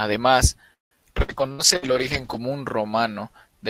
Además reconoce el origen común romano de